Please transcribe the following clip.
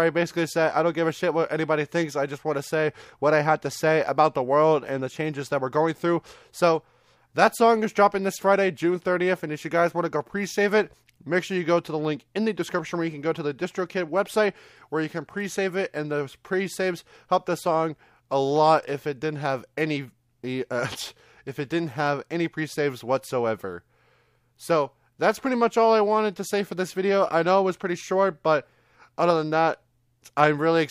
I basically say, I don't give a shit what anybody thinks. I just want to say what I had to say about the world and the changes that we're going through. So that song is dropping this Friday, June 30th, and if you guys want to go pre-save it, make sure you go to the link in the description where you can go to the DistroKid website where you can pre-save it, and those pre-saves help the song a lot if it didn't have any uh, if it didn't have any pre-saves whatsoever. So that's pretty much all I wanted to say for this video. I know it was pretty short, but other than that, I'm really